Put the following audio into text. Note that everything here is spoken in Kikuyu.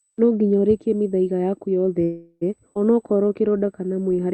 No nginya ũrĩkie mĩthaiga yaku yoothe ona okrwo kĩronda kana mwĩhare